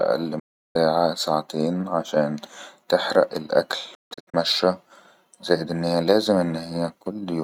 أأل ساعة ساعتين عشان تحرء الأكل وتتمشي زائد أنها هيا لازم ان هيا كل يوم